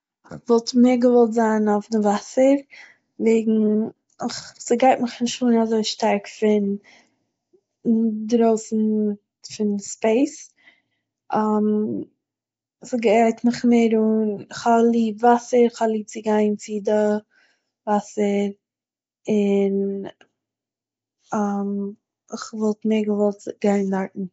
כ'וואלט מער געוואלט זיין אויף די וואסער וועגן איך- ס'גייט מיך נישט אן אזוי שטארק פון דרויסן פון ספעיס, ס'גייט מיך מער אן כ'האב ליב וואסער כ'האב ליב צו גיין צו דער וואסער און כ'וואלט מער געוואלט זיין- גיין דארטן